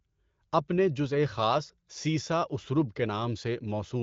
- اپنے جزءِ خاص سیسہ اُسْرُب کے نام سے موسوم